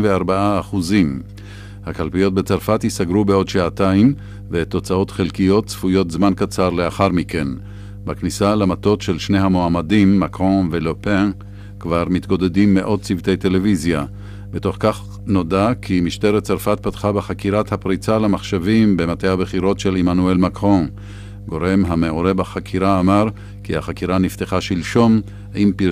74 אחוזים. הקלפיות בצרפת ייסגרו בעוד שעתיים, ותוצאות חלקיות צפויות זמן קצר לאחר מכן. בכניסה למטות של שני המועמדים, מקרון ולופן, כבר מתגודדים מאות צוותי טלוויזיה. בתוך כך נודע כי משטרת צרפת פתחה בחקירת הפריצה למחשבים במטה הבחירות של עמנואל מקרון. גורם המעורה בחקירה אמר כי החקירה נפתחה שלשום עם